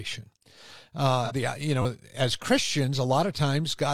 Uh, the uh, you know as Christians, a lot of times God